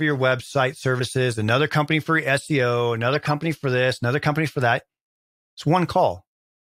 your website services, another company for your SEO, another company for this, another company for that. It's one call,